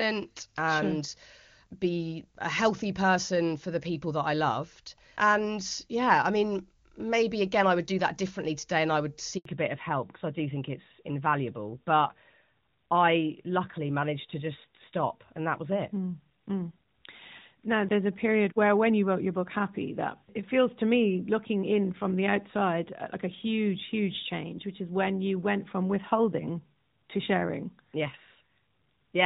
pregnant and sure. be a healthy person for the people that I loved. And yeah, I mean, maybe again, I would do that differently today and I would seek a bit of help because I do think it's invaluable. But I luckily managed to just stop and that was it. Mm. Mm. Now, there's a period where when you wrote your book, Happy, that it feels to me, looking in from the outside, uh, like a huge, huge change, which is when you went from withholding to sharing. Yes.